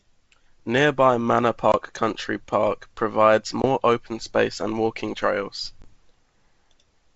Nearby Manor Park Country Park provides more open space and walking trails.